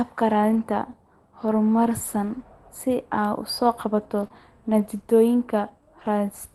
habka raadinta horumarsan si aad u soo koobto natiijooyinka raadintaada.